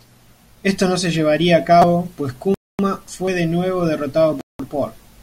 Esto no se llevaría a cabo, pues Kuma fue de nuevo derrotado por Paul.